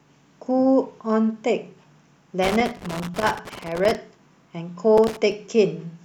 Khoo Oon Teik Leonard Montague Harrod and Ko Teck Kin